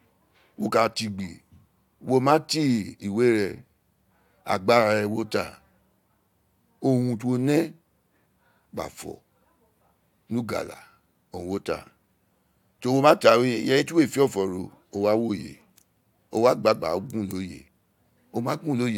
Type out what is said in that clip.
wo ka tighi mo ma ti iwe re agbara re wo ta o wun ti uwo ne gba fo ni ughala owun wo ta to ri wo ma taa we ireye ti uwe fe wa wo oye o wa gba gba gun le o ma gun ni uli oye